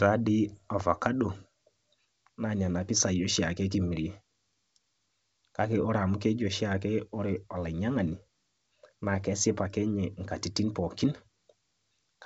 taa dii orfakado naa nena pisai oshiake kimirie, kake ore amu keji oshiake ore olainy'iang'ani naa kesip ake ninye inkatitin pookin,